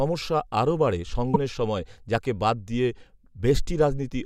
সমস্যা আরও বাড়ে সংগঠনের সময়, যাকে বাদ দিয়ে ব্যষ্টি রাজনীতি